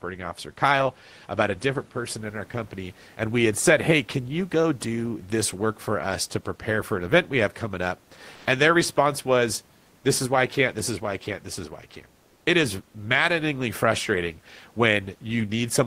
operating officer, Kyle, about a different person in our company. And we had said, Hey, can you go do this work for us to prepare for an event we have coming up? And their response was, This is why I can't. This is why I can't. This is why I can't it is maddeningly frustrating when you need someone